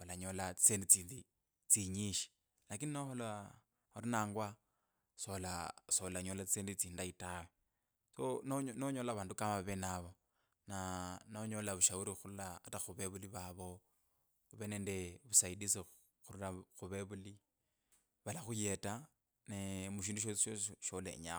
olanyola tsisendi tsinzi. tsinyishi. Lakini nokhola orinangwa. sola solanyola this endi tsindai tawe. So no nonyola vandu kama venavo na nonyola vushauri khurula ata khuvevuli vavo over nende vusaidizi khu khurula khuvevuli. Valakuhyeta ne mushindu shosi shosi sholenya